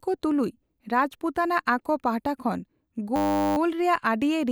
ᱛᱩᱞᱩᱡ, ᱨᱟᱡᱽᱯᱩᱛᱟᱱᱟ ᱟᱠᱚ ᱯᱟᱦᱴᱟ ᱠᱷᱚᱱ ᱜᱳᱞ ᱨᱮᱭᱟᱜ ᱟᱹᱰᱤᱭᱮ